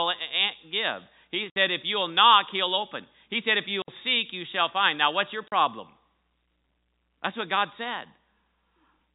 eh, eh, give. He said, if you will knock, He'll open. He said, if you will seek, you shall find. Now, what's your problem? That's what God said.